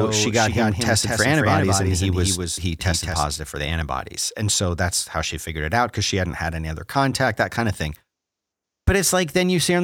so she got him tested for antibodies and he was he tested positive for the antibodies. And so that's how she figured it out because she hadn't had any other contact, that kind of thing. But it's like then you see on